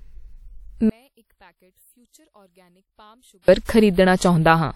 ਮੈਂ ਇੱਕ packet future organic palm sugar ਖ਼ਰੀਦਣਾ ਚਾਹੁੰਦਾ ਹਾਂ